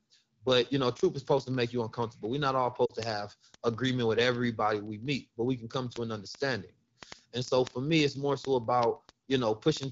But you know, truth is supposed to make you uncomfortable. We're not all supposed to have agreement with everybody we meet, but we can come to an understanding. And so for me, it's more so about, you know, pushing